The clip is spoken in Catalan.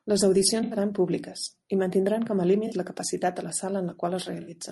Les audicions seran públiques, i mantindran com a límit la capacitat de la sala en la qual es realitzen.